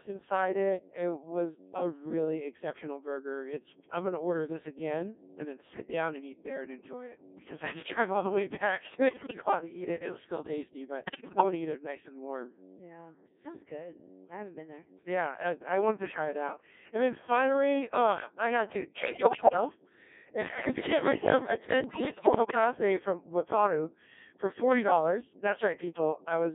inside it. It was a really exceptional burger. It's I'm gonna order this again and then sit down and eat there and enjoy it because I had to drive all the way back to Issaquah to eat it. It was still tasty, but mm. I want to eat it nice and warm. Yeah, sounds good. I haven't been there. Yeah, I, I wanted to try it out. And then finally, uh, I had to treat yourself and I had to get myself a 10 piece omakase from Wataru for $40. That's right, people. I was